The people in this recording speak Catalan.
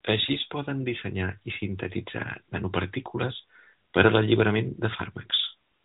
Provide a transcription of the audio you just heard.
Així es poden dissenyar i sintetitzar nanopartícules per a l'alliberament de fàrmacs.